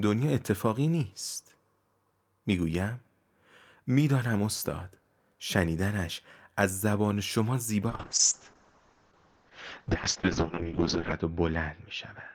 دنیا اتفاقی نیست میگویم میدانم استاد شنیدنش از زبان شما زیباست دست به زانو میگذارد و بلند میشود